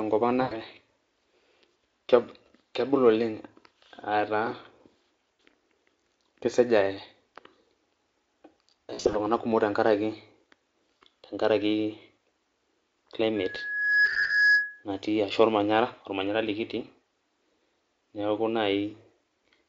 tenkop aang na lebul oleng ataa kesek eeas ltunganak kumok twnkaraki ormanyara likitii neaku